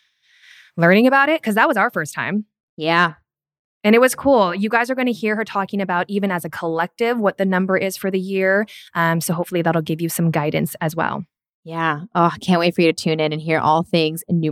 learning about it, because that was our first time. Yeah. And it was cool. You guys are going to hear her talking about, even as a collective, what the number is for the year. Um, so hopefully that'll give you some guidance as well. Yeah. Oh, can't wait for you to tune in and hear all things